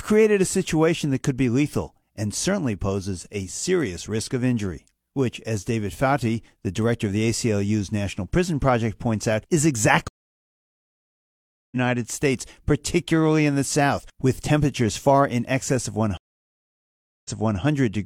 created a situation that could be lethal and certainly poses a serious risk of injury, which, as David Fathi, the director of the ACLU's National Prison Project, points out, is exactly United States, particularly in the South, with temperatures far in excess of 100